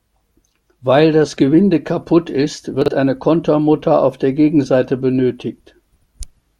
Weil das Gewinde kaputt ist, wird eine Kontermutter auf der Gegenseite benötigt.